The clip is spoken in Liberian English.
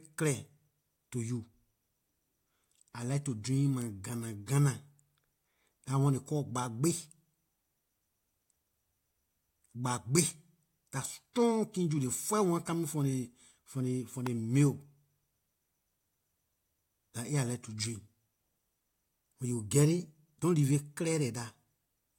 clear to you I like to drink my gana- gana dah one ley call gbarbe dah strong kin juice ley first one coming from ley from ley from ley mill dah aay I like to drink when you geh it don't leave it clear like dah